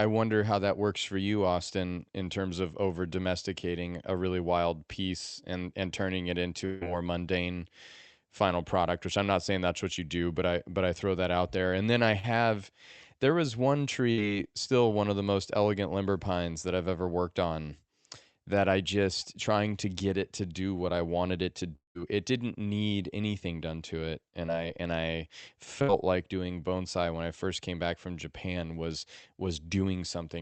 I wonder how that works for you, Austin, in terms of over domesticating a really wild piece and, and turning it into more mundane final product, which I'm not saying that's what you do, but I but I throw that out there. And then I have there was one tree, still one of the most elegant limber pines that I've ever worked on that I just trying to get it to do what I wanted it to do. It didn't need anything done to it, and I and I felt like doing bonsai when I first came back from Japan was was doing something